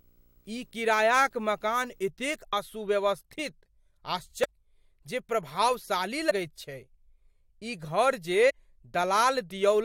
ई किरायाक मकान एतेक आ सुव्यवस्थित आश्चर्य जे प्रभावशाली लगैत छैक । ई घर जे दलाल दियौलक